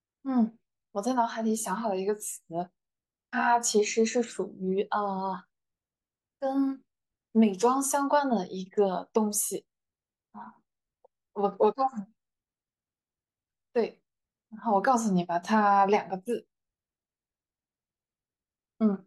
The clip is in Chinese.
嗯，我在脑海里想好了一个词，它其实是属于呃跟美妆相关的一个东西啊。我我告诉你，对，然后我告诉你吧，它两个字，嗯